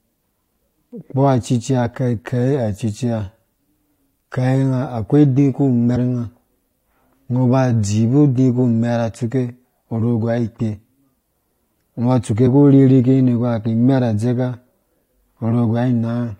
ukpo acucii kɛkɛi acucii kɛi, akoi udiku umɛr unga ungo uba udzibu udí ku umɛra utsuke kuririki yede nga ka imɛr adzeka urogo ai inanga